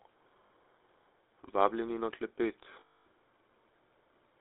Vabljeni na klepet!